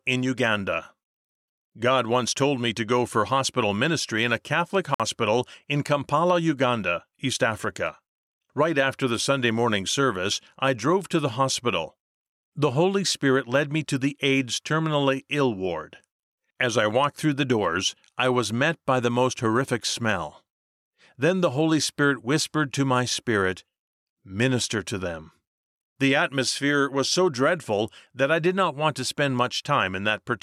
in Uganda. God once told me to go for hospital ministry in a Catholic hospital in Kampala, Uganda, East Africa. Right after the Sunday morning service, I drove to the hospital. The Holy Spirit led me to the AIDS terminally ill ward. As I walked through the doors, I was met by the most horrific smell. Then the Holy Spirit whispered to my spirit, Minister to them. The atmosphere was so dreadful that I did not want to spend much time in that